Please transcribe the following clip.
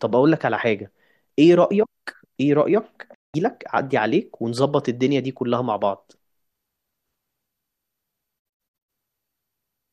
طب اقول لك على حاجة ايه رأيك ايه رأيك اجيلك اعدي عليك ونظبط الدنيا دي كلها مع بعض